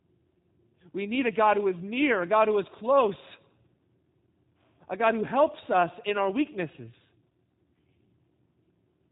We need a God who is near, a God who is close, a God who helps us in our weaknesses.